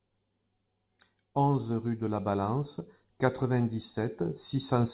onze rUE DE LA BALANCE, quatre-vingt-dix-sept, six cent